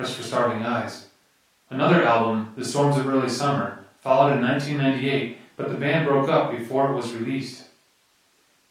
for Starving Eyes. Another album, The Storms of Early Summer, followed in 1998, but the band broke up before it was released.